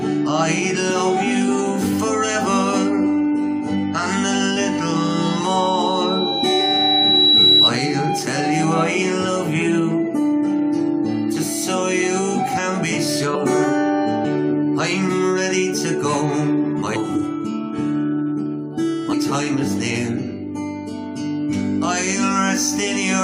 I'd love you forever and a little more. I'll tell you I love you just so you can be sure. I'm ready to go, my love. My time is near. I'll rest in your